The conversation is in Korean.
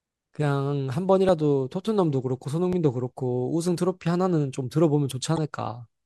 그냥 한 번이라도 토트넘도 그렇고 손흥민도 그렇고 우승 트로피 하나는 좀 들어보면 좋지 않을까